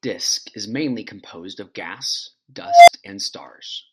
disc is mainly composed of gas, dust and stars.